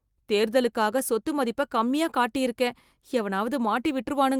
தேர்தலுக்காக சொத்து மதிப்பை கம்மியா காட்டியிருக்கேன். எவனாவது மாட்டி விட்ருவானுங்களோ?